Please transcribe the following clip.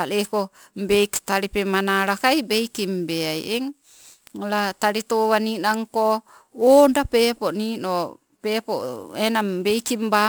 laleko beik talipemana lakai beikim beai, eng la talitowa ninanko, oda pepo, nino peepo enang bekim